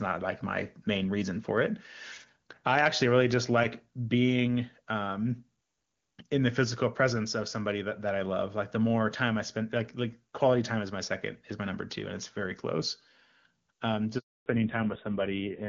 not like my main reason for it I actually really just like being um in the physical presence of somebody that that I love like the more time I spend like like quality time is my second is my number two and it's very close um, just spending time with somebody